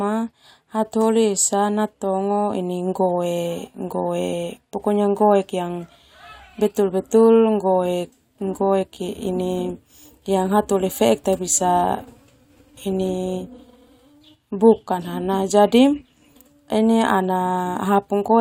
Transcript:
Hataholi esa natongo ini nggoek pokonya nggoek yang betul-betul hataholi feek beti buka